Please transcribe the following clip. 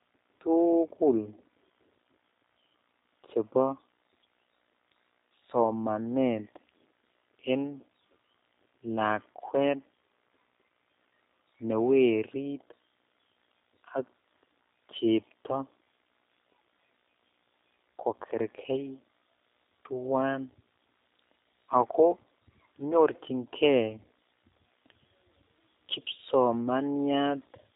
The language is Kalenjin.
tukul chebo somanet ab lakwet ne werit ak cheptoo kokerjeit tuan ako nyichin kei kipsomannyat